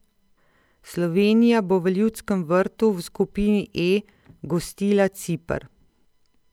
Slovenija bo v Ljudskem vrtu v skupini E gostila Ciper.